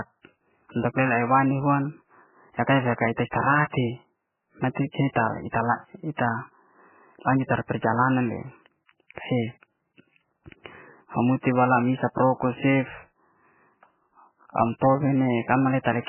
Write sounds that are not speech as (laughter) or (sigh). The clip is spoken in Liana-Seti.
handak le le ae wane huan yak kaya tes tra'te mati ke'ta la ke'ta la ita (hesitation) lanjut tara perjalanan le he (hesitation) a'mute bala isap roko cef am tofen ne am meleke